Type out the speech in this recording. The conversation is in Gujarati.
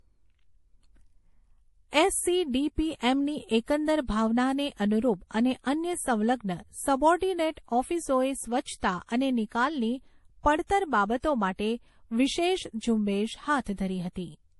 એસસીડીપીએમની એકંદર ભાવનાને અનુરૂપ અને અન્ય સંલગ્ન સબઓર્ડિનેટ ઓફિસોએ સ્વચ્છતા અને નિકાલની પડતર બાબતો માટે વિશેષ ઝુંબેશ હાથ ધરી હતી.